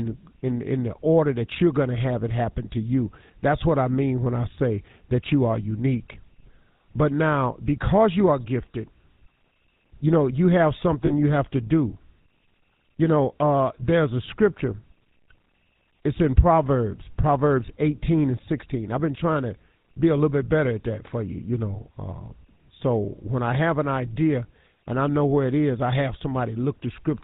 in in the order that you're going to have it happen to you. That's what I mean when I say that you are unique. But now, because you are gifted, you know you have something you have to do. You know, uh, there's a scripture. It's in Proverbs, Proverbs 18 and 16. I've been trying to be a little bit better at that for you. You know, uh, so when I have an idea and I know where it is, I have somebody look the scripture